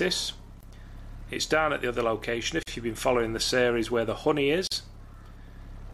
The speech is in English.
lettuce. It's down at the other location if you've been following the series where the honey is.